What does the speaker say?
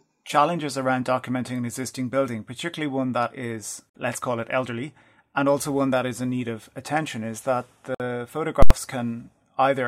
challenges around documenting an existing building, particularly one that is, let's call it elderly, and also one that is in need of attention, is that the photographs can either